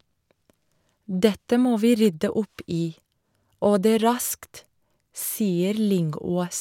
- Dette må vi rydde opp i, og det raskt, sier Lyngås.